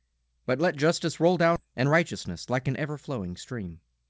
But let justice roll down and righteousness like an ever flowing stream.